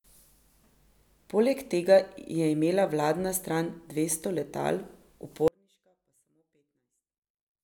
Poleg tega je imela vladna stran dvesto letal, uporniška